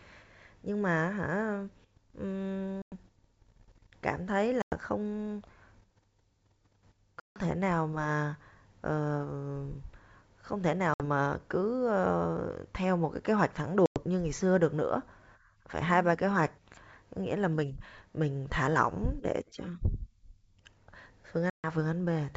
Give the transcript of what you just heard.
Nhưng mà hả, ừm, cảm thấy là không thể nào mà ờ, không thể nào mà cứ ờ, theo một cái kế hoạch thẳng đuột như ngày xưa được nữa. Phải hai ba kế hoạch, nghĩa là mình mình thả lỏng để cho Phương án phương án B,